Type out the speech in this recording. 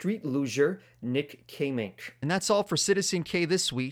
street luger Nick Kamink. And that's all for Citizen K this week.